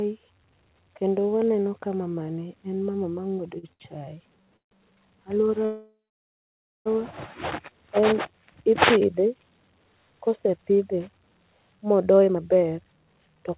kendo waneno ka mamani en mama ma ng'wedo chai. Alworawa en ipidhe, kosepidhe modoye maber to